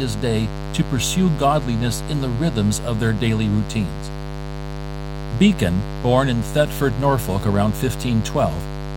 his day to pursue godliness in the rhythms of their daily routines. Becon, born in Thetford, Norfolk around 1512,